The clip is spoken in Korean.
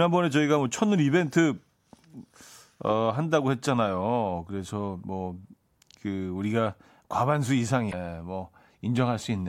지난번에 저희가 뭐 첫눈 이벤트 어, 한다고 했잖아요. 그래서 뭐 그 우리가 과반수 이상이 예, 뭐 인정할 수